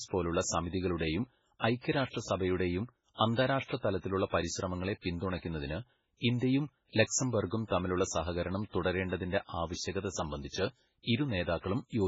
പോലുള്ള സമിതികളുടെയും ഐക്യരാഷ്ട്ര സഭയുടെയും അന്താരാഷ്ട്ര തലത്തിലുള്ള പരിശ്രമങ്ങളെ പിന്തുണയ്ക്കുന്നതിന് ഇന്തൃയും ലക്സംബർഗും തമ്മിലുള്ള സഹകരണം തുടരേണ്ടതിന്റെ ആവശ്യകത സംബന്ധിച്ച് ഇരു നേതാക്കളും